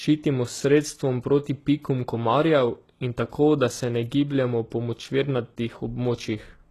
zaščitimo s sredstvom proti pikom komarjev in tako, da se ne gibljemo po močvirnatih območjih.